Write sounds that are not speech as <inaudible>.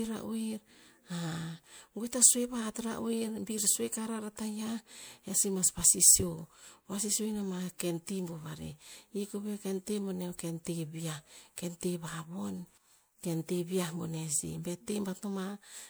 ira oer. <hesitation> gwe ta sue vahat ra oer bir sue karo rar a taiah, ear sih mas vasisio. Vasisio ama ti bo vari, i koveh o ken teh. Ken teh va von o ken teh viah boneh sih. Be te bat noma